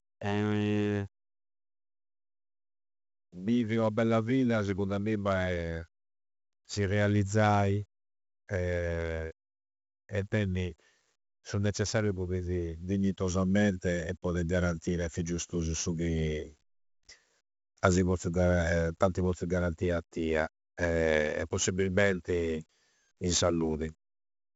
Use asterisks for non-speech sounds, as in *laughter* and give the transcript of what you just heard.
Bivi ua bella vida segundu a mimma è si reallizzai *hesitation* e tenni su necessariu po bivi dignitosamente e podi garantire a figgius tusu su chi asi pozzu, *hesitation* t'anti pozziu grantì a tia e possibbilmenti in salludi.